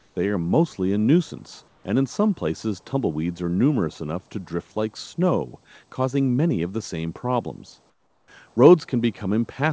they are mostly a nuisance, and in some places tumbleweeds are numerous enough to drift like snow, causing many of the same problems. Roads can become impassable,